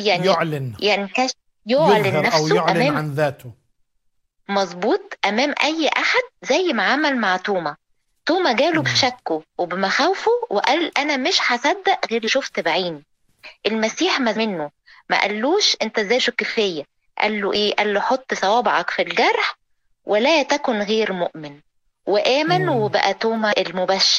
يعني يعلن يعني يعلن نفسه أو يعلن أمام عن ذاته مظبوط امام اي احد زي ما عمل مع توما توما جاله بشكه وبمخاوفه وقال انا مش هصدق غير شفت بعيني المسيح ما منه ما قالوش انت ازاي تشك فيا قال له ايه قال له حط صوابعك في الجرح ولا تكن غير مؤمن وامن وبقى توما المبشر